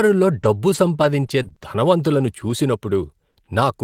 దారుల్లో డబ్బు సంపాదించే ధనవంతులను చూసినప్పుడు, నాకు